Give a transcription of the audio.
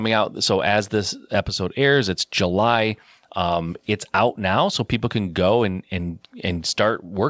out. So as this episode airs, it's July um, it's out now so people can go and and and start working